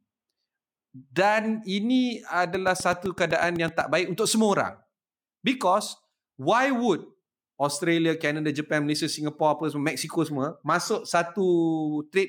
dan ini adalah satu keadaan yang tak baik untuk semua orang because why would Australia, Canada, Japan, Malaysia, Singapore apa semua, Mexico semua masuk satu trade